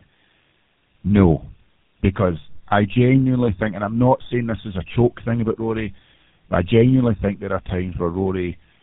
No, because I genuinely think, and I'm not saying this is a choke thing about Rory, but I genuinely think there are times where Rory